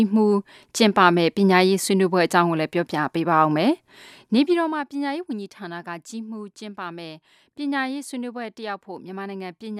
းမှုကျင့်ပမဲ့ပညာရေးဆွေးနွေးပွဲအကြောင်းကိုလည်းပြောပြပေးပါအောင်မယ်။နေပြည်တော်မှာပညာရေးဝန်ကြီးဌာနကကြီးမှုကျင်းပမယ်ပညာရေးဆွေးနွေးပွဲတက်ရောက်ဖို့မြန်မာနိုင်ငံပည